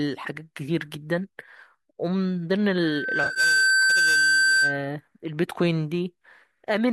حاجات كتير جدا ومن ضمن ال... الع- يعني حاجة زي ال... البيتكوين دي آمنة